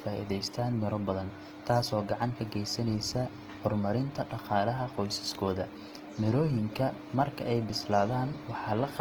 faa’iidaystaan miro badan, taasoo gacan ka geysaneysa horumarinta dhaqaalaha qoyskooda. Mirooyinka marka ay bislaadaan waxaa la